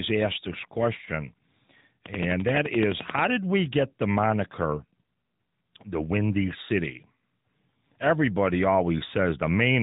ask this question, and that is, how did we get the moniker the Windy City? everybody always says the main